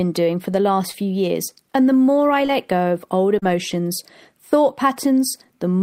been doing for the last few years, and the more I let go of old emotions, thought patterns, the